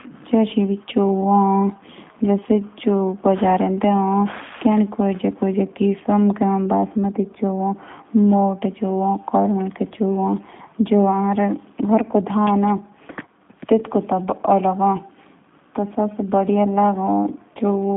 जेस एबी चिउ ए। टी चिउ बाजार दे ए। या चौ खदी कटि किसम के ए। जेशो चौ बासमती या परमल के चौआ ए। या जो हमारे अंधेरे ह से